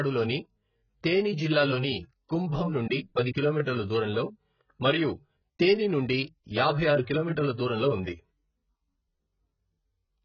తేని జిల్లాలోని కుంభం నుండి పది కిలోమీటర్ల దూరంలో, మరియు తేని నుండి యాభై ఆరు కిలోమీటర్ల దూరంలో ఉంది.